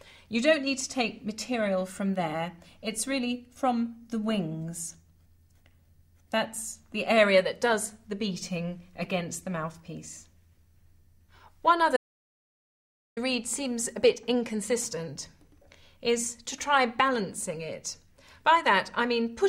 You don't need to take material from there, it's really from the wings. That's the area that does the beating against the mouthpiece. One other the reed seems a bit inconsistent is to try balancing it. By that I mean putting